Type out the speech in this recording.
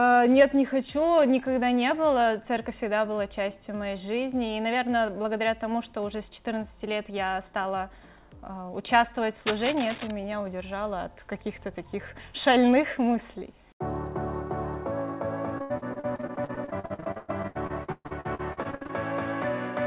А, нет, не хочу, никогда не было. Церковь всегда была частью моей жизни. И, наверное, благодаря тому, что уже с 14 лет я стала а, участвовать в служении, это меня удержало от каких-то таких шальных мыслей.